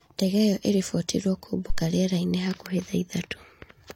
Ndege ĩyo ĩribotirwo kũũmbũka rĩera-inĩ hakuhĩ thaa ithatũ